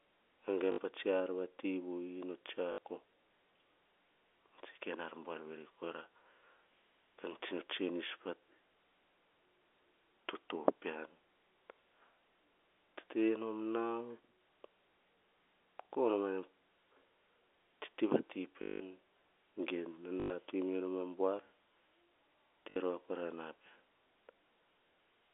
Gaga em pa tsi ar vati vui no tsiako. Tsi kain ar buar veri kora kan tsino tenis pa toto pean, tete nom nao. Komana e tsi ti vati pean, nan vatoi ve nom a buar, tekorana pean.